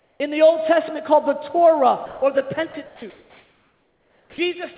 in the Old Testament called the Torah or the Pentateuch. Jesus